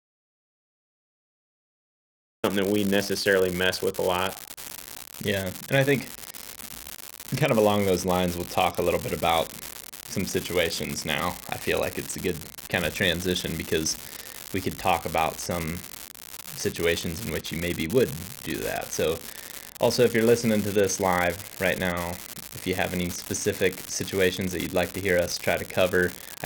something that we necessarily mess with a lot yeah and i think kind of along those lines we'll talk a little bit about some situations now i feel like it's a good kind of transition because we could talk about some situations in which you maybe would do that. So, also, if you're listening to this live right now, if you have any specific situations that you'd like to hear us try to cover, I